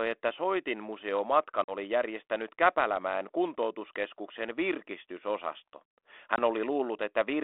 että Soitinmuseo matkan oli järjestänyt Käpälämään kuntoutuskeskuksen virkistysosasto. Hän oli luullut, että